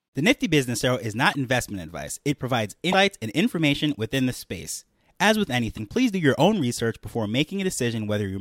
The Nifty Business Arrow is not investment advice, it provides insights and information within the space. As with anything, please do your own research before making a decision whether you're